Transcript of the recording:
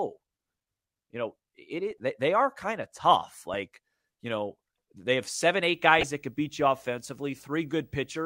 oh, you know, it, it they are kind of tough. Like, you know, they have seven, eight guys that could beat you offensively, three good pitchers.